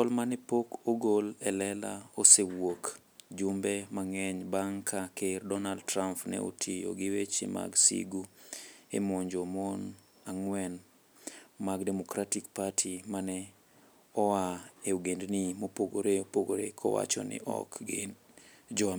ma ne pok ogol e lela osewuok jumbe mang'eny bang' ka Ker Donald Trump ne otiyo gi weche mag sigu e monjo mon ang'wen mag Democratic Party ma ne oa e ogendini mopogore opogore, kowacho ni ok gin